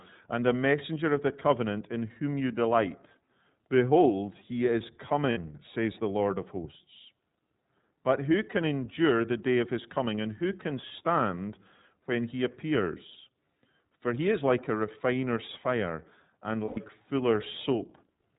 and the messenger of the covenant in whom you delight. Behold, he is coming, says the Lord of hosts. But who can endure the day of his coming, and who can stand when he appears? For he is like a refiner's fire, and like fuller's soap.